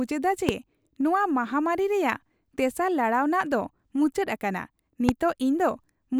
ᱵᱩᱡᱷ ᱮᱫᱟ ᱡᱮ ᱱᱚᱣᱟ ᱢᱟᱦᱟᱢᱟᱹᱨᱤ ᱨᱮᱭᱟᱜ ᱛᱮᱥᱟᱨ ᱞᱟᱲᱟᱣᱟᱱᱟᱜ ᱫᱚ ᱢᱩᱪᱟᱹᱫ ᱟᱠᱟᱱᱟ ᱾ ᱱᱤᱛᱚᱜ ᱤᱧ ᱫᱚ